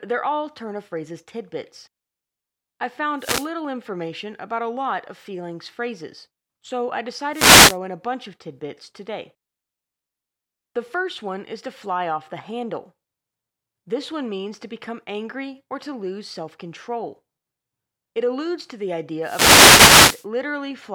they're all turn of phrases tidbits. I found a little information about a lot of feelings phrases, so I decided to throw in a bunch of tidbits today. The first one is to fly off the handle. This one means to become angry or to lose self control. It alludes to the idea of an axe head literally